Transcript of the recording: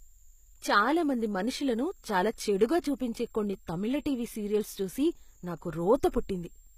చాలా మంది మనుషులను చాలా చెడుగా చూపించే కొన్ని తమిళ టీవీ సీరియల్స్ చూసి నాకు రోత పుట్టింది.